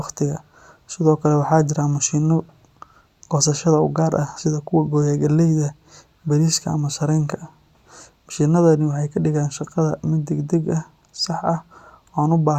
waqtiga, sidoo kale waxaa jira mashiinno goosashada u gaar ah sida kuwa gooya galleyda, bariiska, ama sarreenka. Mashiinnadani waxay ka dhigaan shaqada mid degdeg ah, sax ah oo aan u